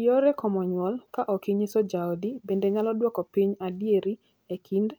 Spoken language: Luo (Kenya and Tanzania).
yore komo nyuol ka ok inyiso jaodi bende nyalo duoko piny adieri e kind